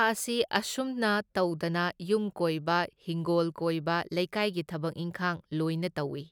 ꯑꯁꯤ ꯑꯁꯨꯝꯅ ꯇꯧꯗꯅ ꯌꯨꯝ ꯀꯣꯏꯕ ꯍꯤꯡꯒꯣꯜ ꯀꯣꯏꯕ ꯂꯩꯀꯥꯏꯒꯤ ꯊꯕꯛ ꯏꯟꯈꯥꯡ ꯂꯣꯢꯅ ꯇꯧꯢ꯫